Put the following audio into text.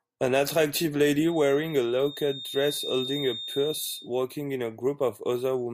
An attractive lady wearing a low cut dress holding a purse walking in a group of other